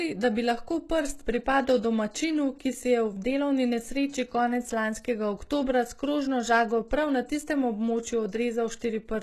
da bi lahko prst pripadal domačinu, ki si je v delovni nesreči konec lanskega oktobra s krožno žago prav na tistem območju odrezal štiri